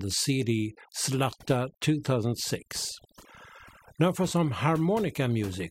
the CD Slatta 2006. Now for some harmonica music,